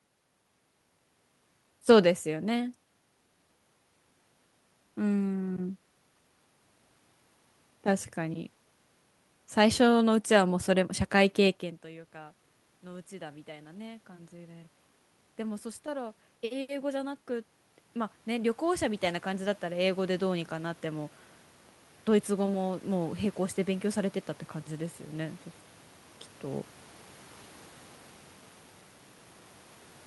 そうですよね。うん、確かに。最初のうちはもうそれも社会経験というか、のうちだみたいなね、感じで。でもそしたら、英語じゃなく、まあね、旅行者みたいな感じだったら英語でどうにかなっても、ドイツ語ももう並行して勉強されてたって感じですよね。そきっと。